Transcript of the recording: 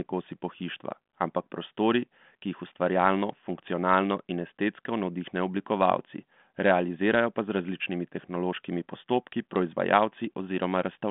kosi pohištva, ampak prostori, ki jih ustvarjalno, funkcionalno in estetsko navdihnejo oblikovalci, realizirajo pa z različnimi tehnološkimi postopki proizvajalci oziroma